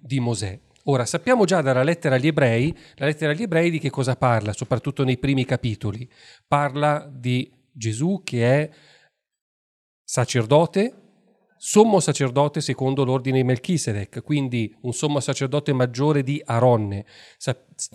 di Mosè. Ora, sappiamo già dalla lettera agli ebrei, la lettera agli ebrei di che cosa parla, soprattutto nei primi capitoli. Parla di Gesù che è sacerdote, sommo sacerdote secondo l'ordine di Melchisedec, quindi un sommo sacerdote maggiore di Aronne. Sa-